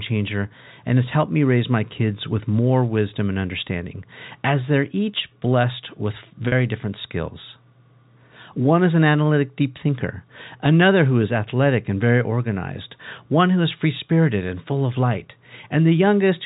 changer and has helped me raise my kids with more wisdom and understanding, as they're each blessed with very different skills. One is an analytic deep thinker, another who is athletic and very organized, one who is free spirited and full of light, and the youngest